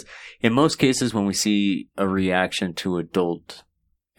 in most cases when we see a reaction to adult